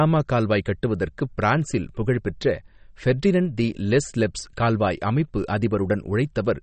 Panama கால்வாய் கட்டுவதற்குப் பிரான்ஸில் புகழ்பெற்ற ஃபெர்டினென்ட் தி லெஸ்லெப்ஸ் கால்வாய் அமைப்பு அதிபருடன் உழைத்தவர்